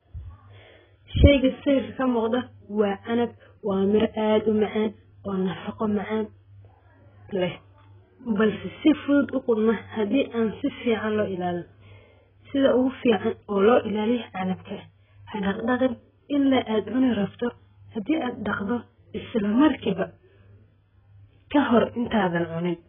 Sheyga sawirka kaa muqda waa canab waa miira aad uu macan oo nafaqo macan leh balse sii fuduud uu qudmaa hadii aan sii fcn lo ilalin sidaa ogu fican oo lo ilaliyo canabka hadaqdaqiin ila aad cunii rabto hadii aad dhaqdo isla markiiba kahor intadan cuniin